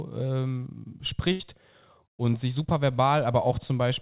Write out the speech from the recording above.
ähm, spricht und sich super verbal, aber auch zum Beispiel